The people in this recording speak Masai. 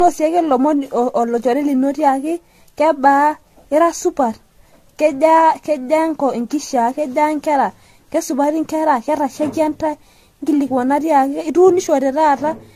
inosie ake ilomon olchore lino tiaki, kebaa ira supat, kejaa kejaa enkishaa kejaa nkera, kesupati nkera ketashaikia ntae, nkilikuana sii tiaki, ituunishote taata,